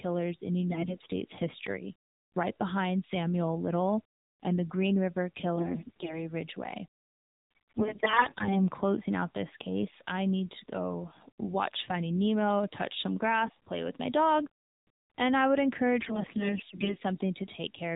killers in United States history, right behind Samuel Little and the Green River killer, Gary Ridgway. With that, I am closing out this case. I need to go watch Finding Nemo, touch some grass, play with my dog, and I would encourage listeners to do something to take care